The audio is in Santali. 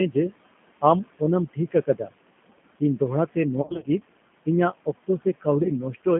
ᱡᱮ ᱟᱢ ᱚᱱᱟᱟᱢ ᱴᱷᱤᱠ ᱟᱠᱟᱫᱟ ᱾ ᱤᱧ ᱫᱚᱲᱦᱟᱛᱮ ᱱᱚᱣᱟ ᱞᱟᱹᱜᱤᱫ ᱤᱧᱟᱜ ᱚᱠᱛᱚ ᱥᱮ ᱠᱟᱹᱣᱰᱤ ᱱᱚᱥᱴᱟᱭ